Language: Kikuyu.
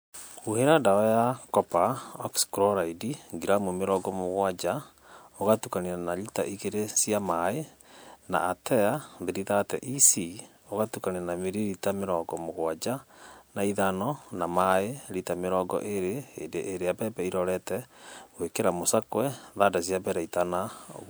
Huhĩra ndawa ya Kopa Okicikuroraindi (ngiramu mĩrongo mũgwanja ũgatukania na rita igĩrĩ cia maaĩ) na Atea 330 EC ũgitukania miririta mĩrongo mũgwanja na ithano na maaĩ rita mĩrongo ĩĩrĩ hĩndĩ ĩrĩa mbembe irorete gwĩkĩra mũcakwe/thanda cia mbembe itanaguũka.